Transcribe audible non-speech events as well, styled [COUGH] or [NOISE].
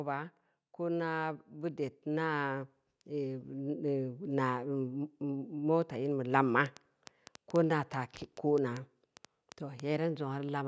boba, ko naa bud ed inaa [HESITATION] [UNINTELLIGIBLE] moto in bu lamma, ko naa ta ke’ ko’na, too yareun zongna yaan lama,